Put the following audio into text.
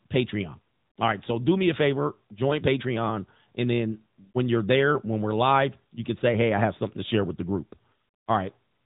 Patreon. All right. So do me a favor, join Patreon. And then when you're there, when we're live, you can say, hey, I have something to share with the group. All right.